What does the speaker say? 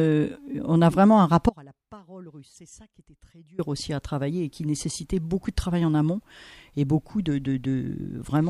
euh, on a vraiment un rapport dur aussi à travailler et qui nécessitait beaucoup de travail en amont et beaucoup de, vraiment